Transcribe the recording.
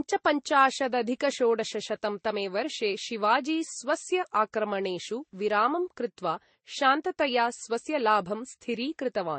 पञ्चपञ्चाशदधिक षोडशशतं तमे वर्षे शिवाजी स्वस्य आक्रमणेषु विरामं कृत्वा शान्ततया स्वस्य लाभम् स्थिरीकृतवान्।